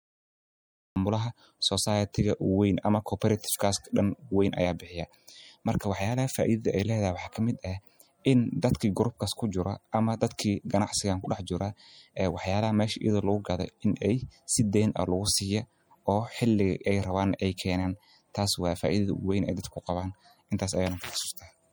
mamulaxa society u wen, ama cooperative kas dan uwen aya bixiya, marka waxyala faidada ay ledaxay waxa kamid ah, in dadki group kas kamid ah kujiro ona dadki kujira aya waxyalaxa mesh lagugado in ay si deyn ah lagusiya oo xili ay rawan ay kenan, taas wa faidada ogu weyn o ay kugawan intas aya faidan.